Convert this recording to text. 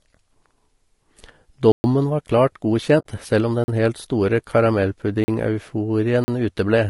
Dommen var klart godkjent , selv om den helt store karamellpudding-euforien uteble.